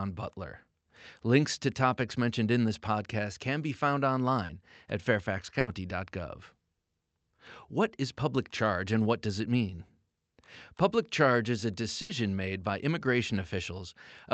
Butler. Links to topics mentioned in this podcast can be found online at fairfaxcounty.gov. What is public charge and what does it mean? Public charge is a decision made by immigration officials